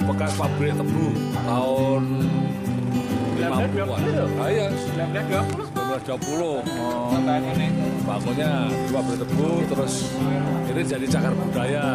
bekas pabrik tebu tahun 50-an. Ah iya. 1920. 1920. Oh. Bangunnya di pabrik tebu terus ini jadi cakar budaya.